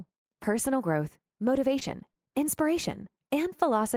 personal growth, motivation, inspiration, and philosophies